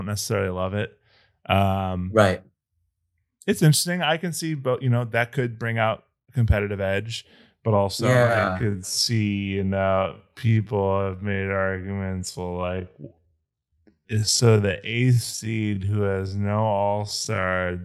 necessarily love it. Um, right. It's interesting. I can see, but you know, that could bring out competitive edge. But also, yeah. I could see you know people have made arguments well, like so the eighth seed who has no all stars,